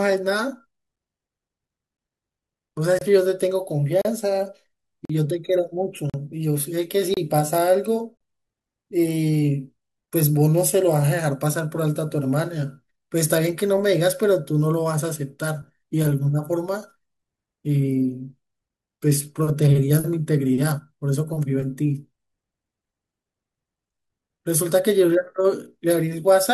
sabes nada? O sea, es que yo te tengo confianza y yo te quiero mucho. Y yo sé que si pasa algo, y pues vos no se lo vas a dejar pasar por alto a tu hermana. Pues está bien que no me digas, pero tú no lo vas a aceptar. Y de alguna forma, eh, pues protegerías mi integridad. Por eso confío en ti. Resulta que yo le, le abrí el WhatsApp,